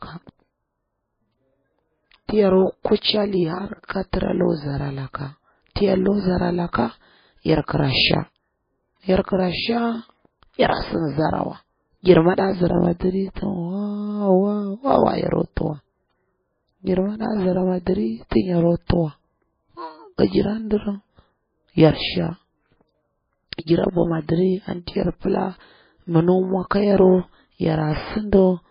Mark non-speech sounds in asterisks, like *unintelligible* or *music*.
ti yarkwa kucheli har ka ti yarkulwa zara laka anti zara laka yarkra sha yarki rasha yara sidi zarawa, gir mada zaramadiri tin who who who garkwa thwa, yarkwa nzara matiri, ti yarkwa tuwa *unintelligible* sha anti yar pila ndawa mwa ka yaru yara sideri